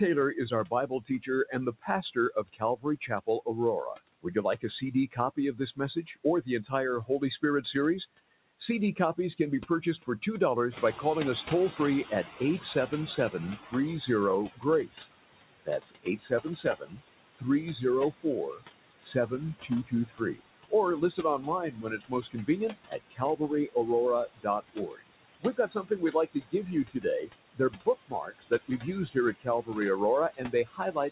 Taylor is our Bible teacher and the pastor of Calvary Chapel, Aurora. Would you like a CD copy of this message or the entire Holy Spirit series? CD copies can be purchased for $2 by calling us toll free at 877 30 GRACE. That's 877 304 7223. Or listen online when it's most convenient at calvaryaurora.org. We've got something we'd like to give you today. They're bookmarks that we've used here at Calvary Aurora, and they highlight the